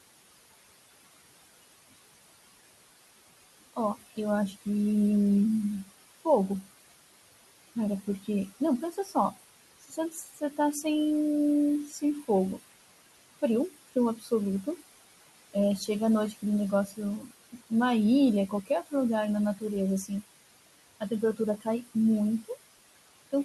Ó, eu acho que fogo, cara, porque. Não, pensa só. Se você você tá sem, sem fogo. Frio, frio absoluto. É, chega à noite aquele negócio, uma ilha, qualquer outro lugar na natureza, assim, a temperatura cai muito, então